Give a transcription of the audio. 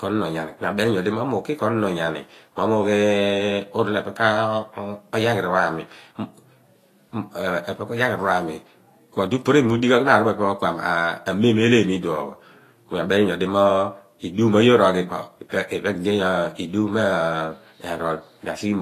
konoon onyaani kunii abeni nyo di mo miuki ko noon onyaani mo miu rool epe ke yaghiri pho a mi uodi upuru imi mo udighi ika ku aa meem mo eeleey bo iduon pho ku mi abeni nyo di mo edumo yoor oghibo iduon kidi edum mo e rool kumi asighe oomo